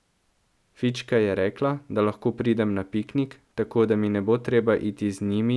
Fička je rekla, da lahko pridem na piknik, tako da mi ne bo treba iti z njimi